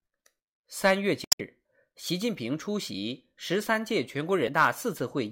三月九日，习近平出席十三届全国人大四次会